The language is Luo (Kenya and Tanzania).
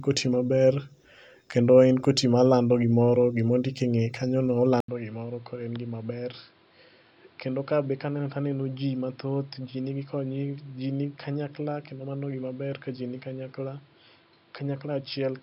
koti maber kendo en koti malando gimoro gimondik e ng'eye kanyono olando gimoro koro en gimaber. Kendo kabe kaneno taneno ji mathoth, ji ni kanyakla kendo mano gimaber ka ji ni kanyakla, kanyakla achiel